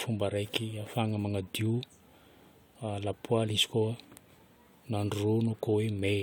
fomba raiky ahafahagna magnadio lapoaly izy koa nandro ro anao koa hoe